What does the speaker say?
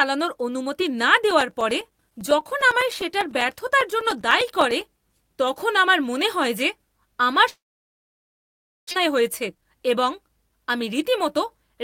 চালানোর অনুমতি না দেওয়ার পরে যখন আমায় সেটার ব্যর্থতার জন্য দায়ী করে, তখন আমার মনে হয় যে আমার অন্যায় হয়েছে এবং আমি রীতিমতো